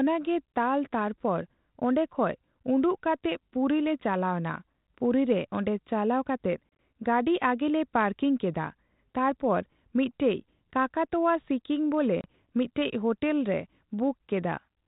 ᱚᱱᱟᱜᱮ ᱛᱟᱞᱚ ᱛᱟᱨᱯᱚᱨ ᱚᱸᱰᱮ ᱠᱷᱚᱡ ᱩᱸᱰᱩᱜ ᱠᱟᱛᱮᱜ ᱯᱩᱨᱤ ᱞᱮ ᱪᱟᱞᱟᱣ ᱱᱟ, ᱯᱩᱨᱤ ᱨᱮ ᱚᱸᱰᱮ ᱪᱟᱞᱟᱣ ᱠᱟᱛᱮᱜ ᱜᱟᱰᱤ ᱟᱜᱮ ᱞᱮ ᱯᱟᱨᱠᱤᱝ ᱠᱮᱫᱟ ᱛᱟᱨᱯᱚᱨ ᱢᱤᱜᱴᱮᱡ ᱠᱟᱠᱟᱛᱚᱣᱟ ᱥᱤᱠᱤᱝ ᱵᱚᱞᱮ ᱢᱤᱜᱴᱮᱡ ᱦᱳᱴᱮᱞ ᱞᱮ ᱵᱩᱠᱤᱝ ᱠᱮᱫᱟ